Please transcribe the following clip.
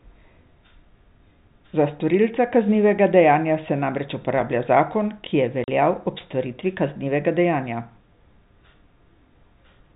Za storilca kaznivega dejanja se namreč uporablja zakon, ki je veljal ob storitvi kaznivega dejanja.